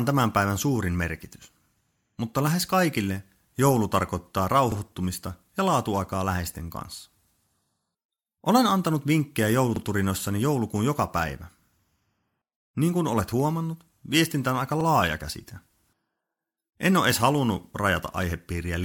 tämän päivän suurin merkitys. Mutta lähes kaikille joulu tarkoittaa rauhoittumista ja laatuaikaa läheisten kanssa. Olen antanut vinkkejä jouluturinoissani joulukuun joka päivä. Niin kuin olet huomannut, viestintä on aika laaja käsite – en ole edes halunnut rajata aihepiiriä